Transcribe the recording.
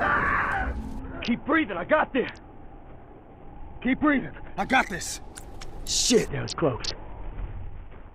Dead! Keep breathing, I got this. Keep breathing, I got this. Shit, that was close.